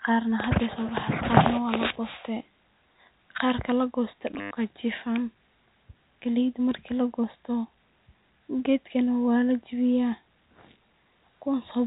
qarna haday soo baxays qorna waa lagoste, qarka lagoste dhulkay jifaan, galeyd marki lagosto gedkana waa lajebiya, kuwan soo